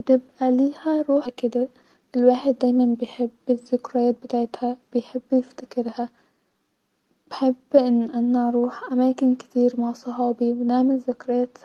بتبقي ليها روح كده-الواحد ديما بيحب الذكريات بتاعتها-بيحب يفتكرها-احب ان انا اروح اماكن كتير مع صحابي ونعمل ذكرايات سوا